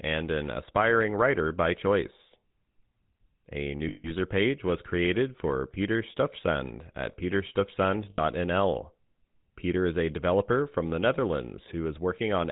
and an aspiring writer by choice. A new user page was created for Peter Stuifzand at peterstuifzand.nl. Peter is a developer from the Netherlands who is working on